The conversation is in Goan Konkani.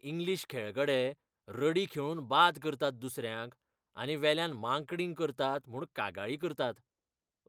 इंग्लीश खेळगडे रडी खेळून बाद करतात दुसऱ्यांक, आनी वेल्यान मांकडिंग करतात म्हूण कागाळी करतात.